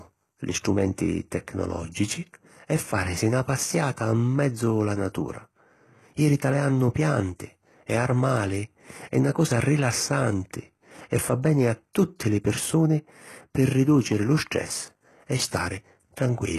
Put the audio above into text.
li strumenti tecnològici e fàrisi na passiata 'n menzu la natura; jiri taliannu pianti e armali è na cosa rilassanti e fa beni a tutti li pirsuni pi ridùciri lu stress e stari tranquilli.